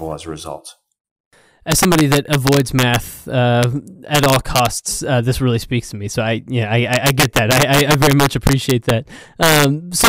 as a result as somebody that avoids math uh, at all costs, uh, this really speaks to me. So I, yeah, I, I get that. I, I, very much appreciate that. Um,